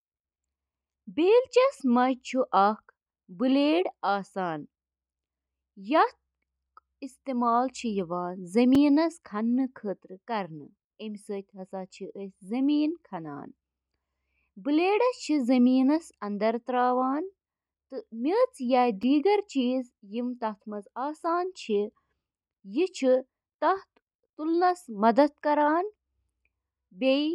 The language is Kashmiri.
ڈش واشر چھِ اکھ یِژھ مِشیٖن یۄسہٕ ڈِشوار، کُک ویئر تہٕ کٹلری پٲنۍ پانے صاف کرنہٕ خٲطرٕ استعمال چھِ یِوان کرنہٕ۔ ڈش واشرٕچ بنیٲدی کٲم چھِ برتن، برتن، شیشہِ ہٕنٛدۍ سامان تہٕ کُک